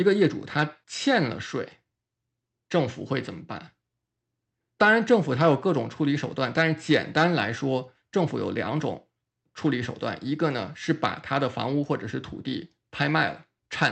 个业主他欠了税，政府会怎么办？当然，政府它有各种处理手段，但是简单来说，政府有两种处理手段：一个呢是把他的房屋或者是土地拍卖了，产